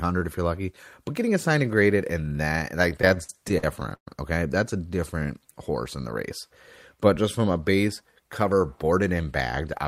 300 if you're lucky. But getting assigned and graded and that, like, that's different. Okay. That's a different horse in the race. But just from a base cover, boarded and bagged,